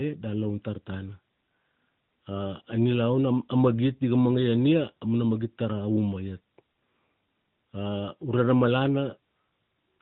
e, da laun tar tana. A nilaun amana magit di ga manga ienia, aumana magit tara uma iat. Ure ra malana,